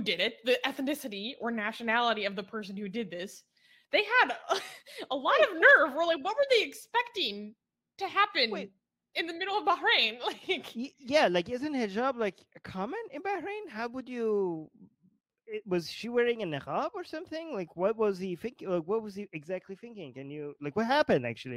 did it, the ethnicity or nationality of the person who did this, they had a, a lot Wait. of nerve. We're like, what were they expecting to happen Wait. in the middle of Bahrain? Like, yeah, like isn't hijab like common in Bahrain? How would you? was she wearing a niqab or something? Like, what was he thinking? Like, what was he exactly thinking? Can you like what happened actually?